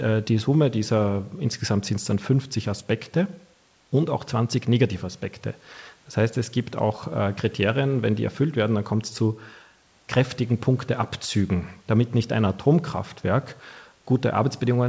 äh, die Summe dieser, insgesamt sind es dann 50 Aspekte und auch 20 Negativaspekte. Das heißt, es gibt auch äh, Kriterien, wenn die erfüllt werden, dann kommt es zu kräftigen Punkteabzügen, damit nicht ein Atomkraftwerk gute Arbeitsbedingungen